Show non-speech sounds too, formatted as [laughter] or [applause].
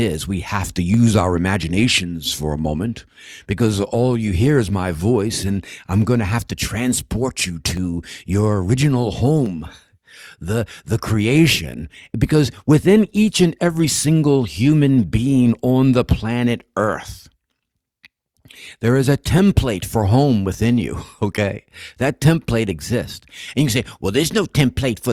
is, we have to use our imaginations for a moment because all you hear is my voice, and I'm going to have to transport you to your original home. The, the creation, because within each and every single human being on the planet Earth, there is a template for home within you, [laughs] okay? That template exists. And you can say, well, there's no template for